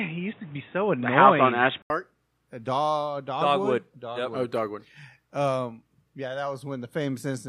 he used to be so The house on Ash Park. dog, Daw- Dogwood. Dogwood. Yep. Oh, Dogwood. Um, yeah, that was when the famous incident